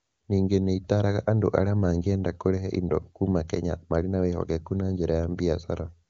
Ningĩ nĩ ĩtaaraga andũ arĩa mangĩenda kũrehe indo kuuma Kenya marĩ na wĩhokeku na njĩra ya biacara.